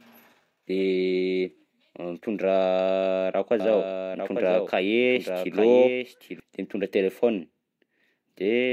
de mitondra raha koa zaho mitondra kahie, stylo de mitondra telefaonina, de